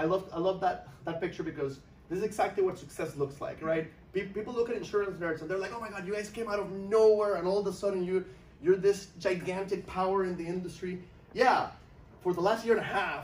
I love I love that that picture because this is exactly what success looks like, right? People look at insurance nerds and they're like, "Oh my God, you guys came out of nowhere, and all of a sudden you you're this gigantic power in the industry." yeah, for the last year and a half,